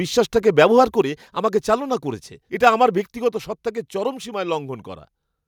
বিশ্বাসটাকে ব্যবহার করে আমাকে চালনা করেছে। এটা আমার ব্যক্তিগত সত্ত্বাকে চরম সীমায় লঙ্ঘন করা।